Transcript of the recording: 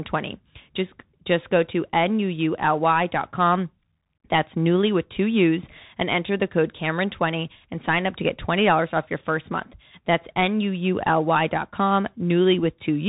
Cameron20. Just just go to nuuly.com that's nuuly with two U's and enter the code Cameron20 and sign up to get $20 off your first month. That's N U U L Y dot com, nuuly with two